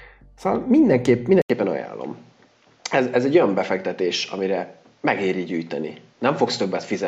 Szóval mindenképp, mindenképpen ajánlom. Ez, ez egy olyan befektetés, amire megéri gyűjteni. Nem fogsz többet fizetni